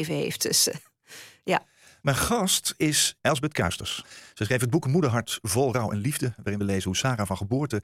heeft. Dus, eh, ja. Mijn gast is Elsbeth Kuisters. Ze schreef het boek Moederhart vol rouw en liefde, waarin we lezen hoe Sarah van geboorte